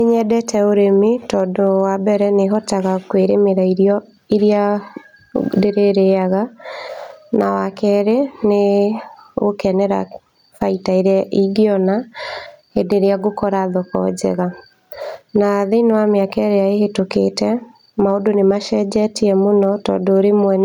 nyendete ũrĩmi tondũ wa mbere, nĩhotaga kwĩrĩmĩra irio iria ndĩrĩrĩaga, na wa kerĩ nĩgũkenera baita ĩrĩa ingĩona hĩndĩ ĩrĩa ngũkora thoko njega , na thĩiniĩ wa mĩaka ĩrĩa ĩhĩtũkĩte, maũndũ nĩ macenjetie mũno, tondũ rĩmwe nĩ